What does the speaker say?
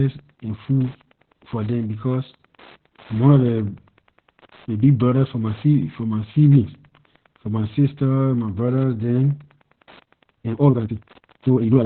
and food for them because I'm one of their big brothers for my sib my siblings for my sisters my brothers dem and all those kinda tin so and you know dah